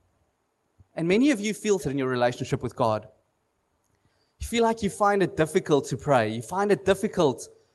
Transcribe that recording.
and many of you feel in your relationship with God. You feel like you find it difficult to pray, you find it difficult